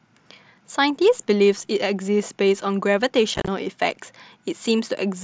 scientists believe it exists based on gravitational effects it seems to exert